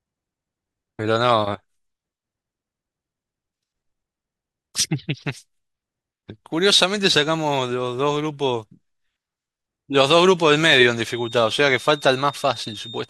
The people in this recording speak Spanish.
Pero no. Curiosamente sacamos los dos grupos. Los dos grupos del medio en dificultad, o sea que falta el más fácil,